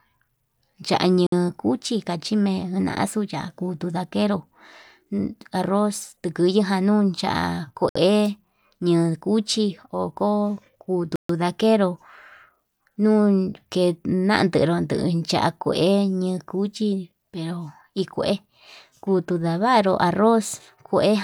yañan cuchi kachimi ñaxuu kutu yakenró arroz kuyujan nuncha akue ñuun cuchi, oko kuti yakenró nunke nakenró ndun cha'a kue ñuu cuchi pero ikue kutuu ndavaru arroz kueján